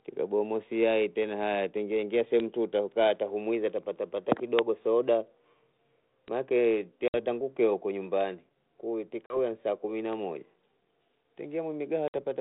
kidogo jumamosi yae tena haya taingia sehemu tutakaa tuta humuiza tapata kidogo soda maana ake tia tangu keo wako nyumbani uipika saa kumi na moja taingia kwenye migahawa